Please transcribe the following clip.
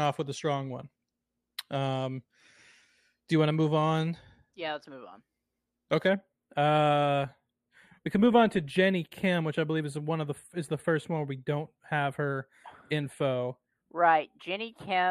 off with a strong one. Um, do you want to move on? Yeah, let's move on. Okay. Uh, we can move on to Jenny Kim, which I believe is one of the is the first one where we don't have her info. Right, Jenny Kim,